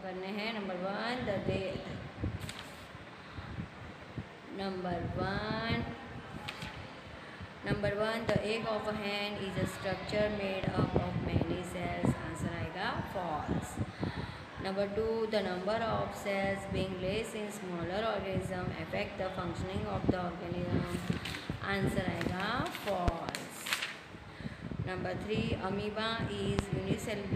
करने हैं number one the they number one number one the egg of a hand is a structure made up of many cells answer आएगा false Number two, the number of cells being less in smaller organism affect the functioning of the organism. Answer is false. Number three, amoeba is unicellular